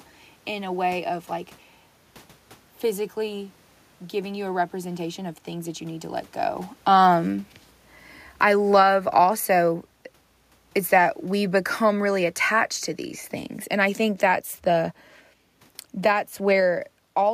in a way of like physically giving you a representation of things that you need to let go. Um, I love also it's that we become really attached to these things. And I think that's the that's where all